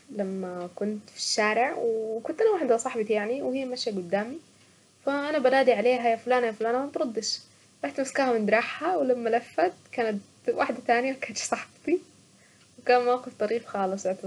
لما كنت في الشارع وكنت انا واحدة وصاحبتي يعني وهي ماشية قدامي فانا بنادي عليها يا فلانة يا فلانة ما بتردش ، روحت ماسكاها من دراعها ولما لفت كانت واحدة ثانية مش صاحبتي وكان موقف طريف خالص